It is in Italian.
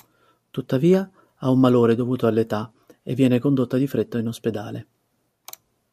Tuttavia ha un malore dovuto all'età e viene condotta di fretta in ospedale.